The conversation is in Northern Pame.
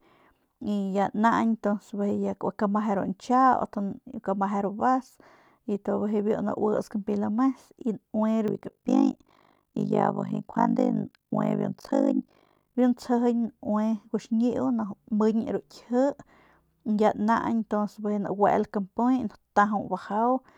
y ya naañ ntuns bijiy ya kagua kameje ru nchiaut kagua kameje ru vas y tu bijiy biu nauits biu kampiey lames y naue biu kapiey y ya bijiy njuande naue biu ntsjijiñ biu ntsjijiñ naue gua xñiu namiñ ru kji y ya naañ ntuns naguel campuy natajau bajau